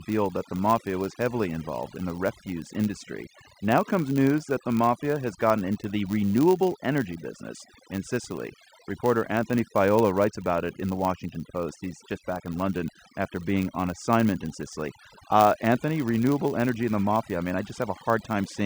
revealed that the mafia was heavily involved in the refuse industry. Now comes news that the mafia has gotten into the renewable energy business in Sicily. Reporter Anthony Faiola writes about it in the Washington Post. He's just back in London after being on assignment in Sicily. Uh, Anthony, renewable energy and the mafia. I mean, I just have a hard time seeing